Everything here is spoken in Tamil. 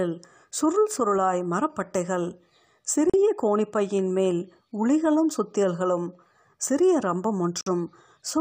சுருள் சுருளாய் மரப்பட்டைகள் சிறிய கோணிப்பையின் மேல் உளிகளும் சுத்தியல்களும் சிறிய ரம்பம் ஒன்றும்